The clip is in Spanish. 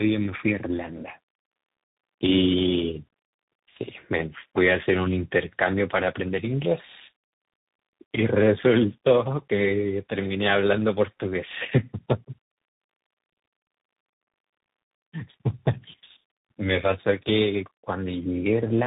yo me fui a Irlanda. y Sí, me voy a hacer un intercambio para aprender inglés y resultó que terminé hablando portugués. Me pasó que cuando llegué a